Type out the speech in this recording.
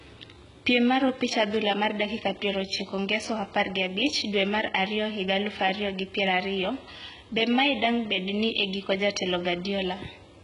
Piem mar opich adhula mar dakika piero ochiko Ngeso apar gi abich dwe mar ariyo higa aluf ariyo gi pier ariyo, be mae dang` bed ni e giko jatelo Guardiola.